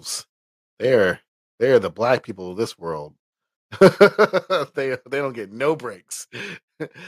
they're they're the black people of this world. they they don't get no breaks, and